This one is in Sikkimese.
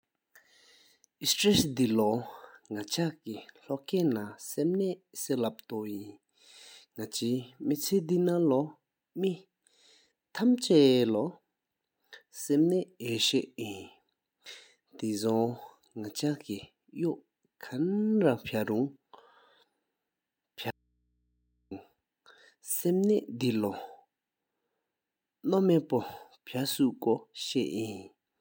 ཁ་མེད་སྲས་ན་དེ་ནག་ཆ་སྐད་ལ་བསམ་ནས་དེ་ལོ་མི་ཡོངས་སུ་ཆང་དུ་སྐོར་འཁྲིལ་གཅིག་དེ་འོད་ཁོ་མེ་ཞུས་འདོང་ལུང་ཡོངས་རང་བྱོལ་ཡིན།